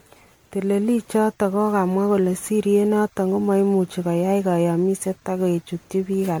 Teleliik choton kokamwaa kole sirityeet noton komaimuch koyai kayamiseet ak kokechutyi biik